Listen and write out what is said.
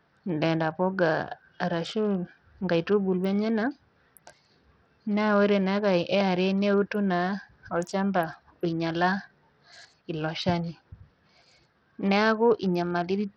Nena puka arashu nkaitubulu enyena ore ena yare neutu olchamba oinyiala elo Shani neeku nyamalitin